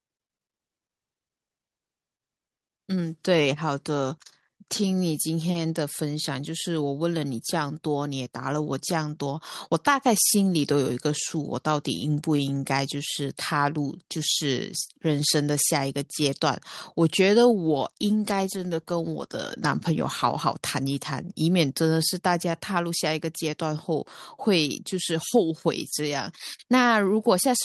嗯，对，好的。听你今天的分享，就是我问了你这样多，你也答了我这样多，我大概心里都有一个数，我到底应不应该就是踏入就是人生的下一个阶段？我觉得我应该真的跟我的男朋友好好谈一谈，以免真的是大家踏入下一个阶段后会就是后悔这样。那如果下次